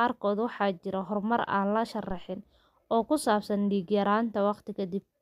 qaarkood waxaa jira horumar aan la sharraxin oo ku saabsan dhiig-yaraanta waqti ka dib.